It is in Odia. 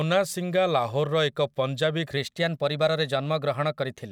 ମୋନା ସିଂଗା ଲାହୋରର ଏକ ପଞ୍ଜାବୀ ଖ୍ରୀଷ୍ଟିଆନ ପରିବାରରେ ଜନ୍ମଗ୍ରହଣ କରିଥିଲେ